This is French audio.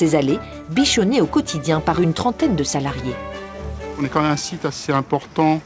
ces allées, bichonnées au quotidien par une trentaine de salariés. On est quand même un site assez important